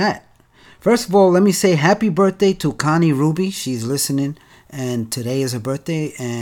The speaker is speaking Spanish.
First of all, let me say happy birthday to Connie Ruby. She's listening, and today is her birthday, and